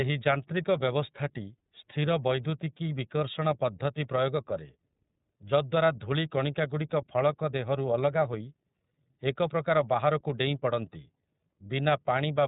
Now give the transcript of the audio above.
ସେହି ଯାନ୍ତ୍ରିକ ବ୍ୟବସ୍ଥାଟି ସ୍ଥିରବୈଦ୍ୟୁତିକି ବିକର୍ଷଣ ପଦ୍ଧତି ପ୍ରୟୋଗ କରେ, ଯଦ୍ୱାରା ଧୂଳି କଣିକାଗୁଡ଼ିକ ଫଳକ ଦେହରୁ ଅଲଗା ହୋଇ ଏକପ୍ରକାର ବାହାରକୁ ଡେଇଁ ପଡ଼ନ୍ତି, ବିନା ପାଣି ବା